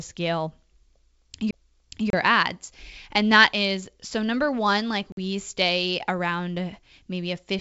scale your ads. And that is so number 1 like we stay around maybe a 15